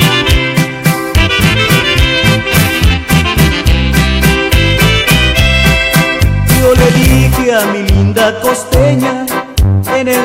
Yo le dije a mi linda costeña en el